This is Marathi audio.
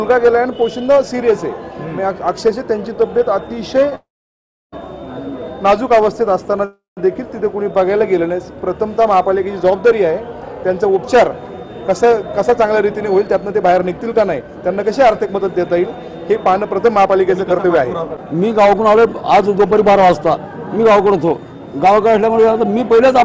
मुलगा गेला आणि पोशिंदा सिरियस आहे मी म्हणजे अक्षरशः त्यांची तब्येत अतिशय नाजूक अवस्थेत असताना देखील तिथे कोणी बघायला गेलं नाही प्रथमतः महापालिकेची जबाबदारी आहे त्यांचा उपचार कसं कसा चांगल्या रीतीने होईल त्यातनं ते बाहेर निघतील का नाही त्यांना कशी आर्थिक मदत देता येईल हे पाहणं प्रथम महापालिकेचं म्हणजे कर्तव्य आहे मी गावकडून आलो आज दुपारी बारा वाजता मी गावाकडून होतो गावाकडे असल्यामुळे मी पहिलेच